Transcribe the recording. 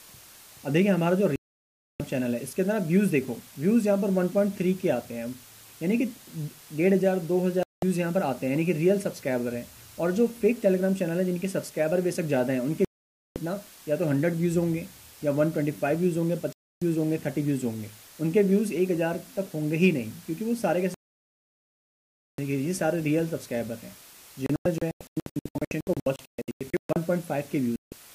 अब देखिए हमारा जो रियल चैनल है इसके अंदर आप व्यूज़ देखो व्यूज़ यहाँ पर वन पॉइंट थ्री के आते हैं यानी कि डेढ़ हज़ार दो हज़ार व्यूज़ यहाँ पर आते हैं यानी कि रियल सब्सक्राइबर हैं और जो फेक टेलीग्राम चैनल है जिनके सब्सक्राइबर बेशक ज़्यादा हैं उनके देखना या तो हंड्रेड व्यूज़ होंगे या 125 व्यूज़ होंगे व्यूज़ होंगे 30 व्यूज़ होंगे उनके व्यूज़ एक हज़ार तक होंगे ही नहीं क्योंकि वो सारे के देखिए ये सारे रियल सब्सक्राइबर हैं जिन्होंने जो है इन इन्फॉर्मेशन को वॉच किया है देखिए फिर वन के व्यूज़